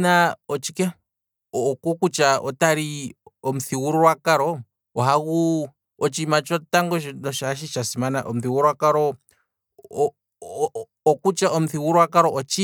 otshike, oko kutya otali, omuthigululwakalo ohagu, otshiima tshotango shi tsha simana, omuthigululwa kalo okutya otshiima